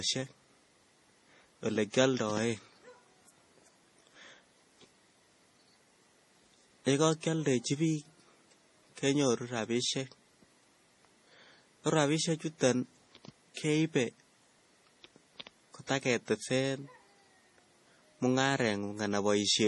olekioldoen, yekokioldechi biik kenyoru rabishek ko rabishe chuton keibe kotaketesen mung'arengung anan boishengung.